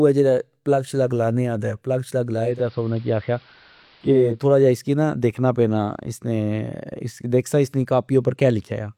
اوے جیڑا پلگ شلگ لانے آ تہ پلگ شلگ لائی تہ اسا انا کی آکھیا ،تہ تھوڑا جا اسکی نا دیکھنا پینا ،دیکھسا اسنی کاپی اپر کہ لکھیا آ